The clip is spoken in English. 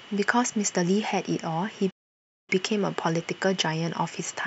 because Mister lee had IT all he became A political giant of his